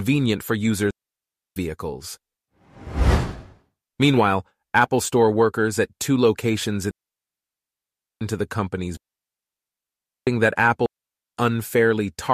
convenient for users vehicles. Meanwhile, Apple Store workers at two locations in to the company's alleging that Apple unfairly